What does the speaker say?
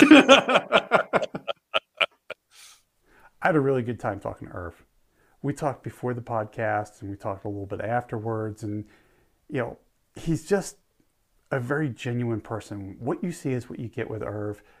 I had a really good time talking to Irv. We talked before the podcast and we talked a little bit afterwards. And, you know, he's just a very genuine person. What you see is what you get with Irv.